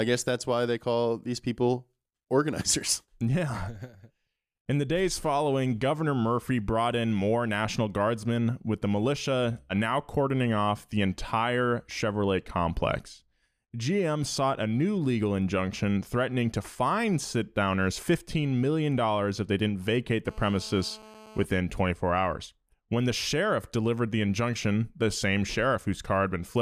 guess that's why they call these people organizers. Yeah. In the days following, Governor Murphy brought in more National Guardsmen, with the militia now cordoning off the entire Chevrolet complex. GM sought a new legal injunction threatening to fine sit downers $15 million if they didn't vacate the premises within 24 hours. When the sheriff delivered the injunction, the same sheriff whose car had been flipped